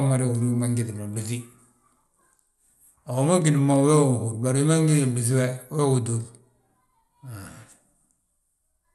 mmada húri wi ma ngitili ma blúŧi. A wi ma ugíni mo wee wi uhúru, bari, wi ma ngí blúŧi we, we uu ttúur han.